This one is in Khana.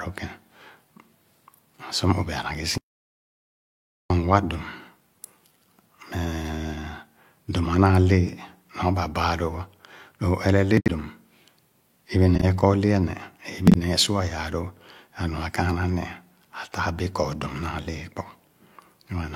lõ ke͂n, mmeh nee sor m'o'be'a nee si Tɔɔn wa dum mehe͂e͂, dum anàà lee nɔ ba băă lõõ. Lõ o'ere ledum, yibe néé é kɔ le aneh ẽ yibe ne͂e͂ e͂e͂ su'a yaa lõõ anua kããnà néé; tàà be͂e͂ kɔ o'dum naa lee kpor. Nua-naa,